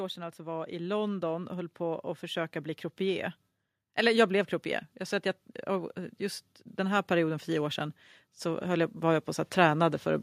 år sedan alltså var i London och höll på att försöka bli croupier. Eller jag blev croupier. Jag, så att jag, just den här perioden, för tio år sedan, så höll jag, var jag på så tränade för att